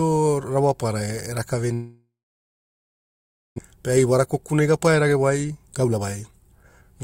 rawapara eraka veniao pe ai vo rako kukunai gapavagewai gaula wai.